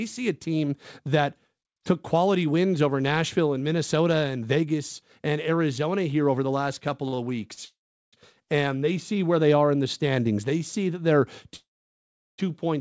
see a team that took quality wins over Nashville and Minnesota and Vegas and Arizona here over the last couple of weeks. And they see where they are in the standings. They see that they're two points